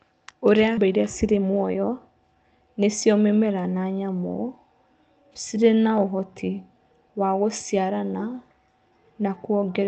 Ũrĩa iria cirĩ muoyo, nĩcio mĩmera na nyamũ, cirĩ na ũhoti wa gũciarana na kuongerereka,